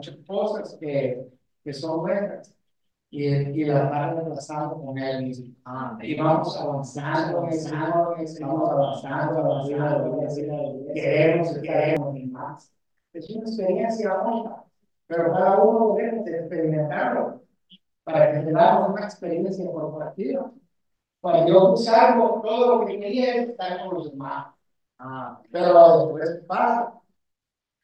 cosas que, que son buenas y, y la va reemplazando con Él y vamos avanzando en el Señor, vamos avanzando en la vida de la iglesia, queremos estar con los demás es una experiencia única, pero cada uno debe experimentarlo para que tengamos una experiencia corporativa. Cuando yo salgo, todo lo que quería estar con los demás. Ah, pero después pasa.